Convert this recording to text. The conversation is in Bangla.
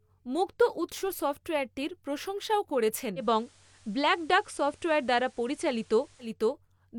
মুক্ত উৎস সফ্টওয়্যারটির প্রশংসাও করেছেন, এবং ব্ল্যাক ডাক সফ্টওয়্যার দ্বারা পরিচালিত